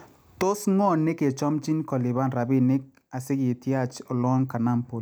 Tos ng'oo nekechomchin kolipan rapink asikityach olon kanam